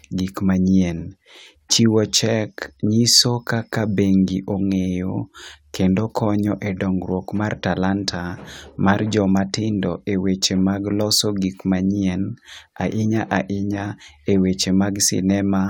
gik manyien chiwo chek nyiso kaka bengi ong'eyo kendo konyo dongruok mar talanta mar jomatindo eweche mag loso gik manyien ahinya ahinya e weche mag sinema,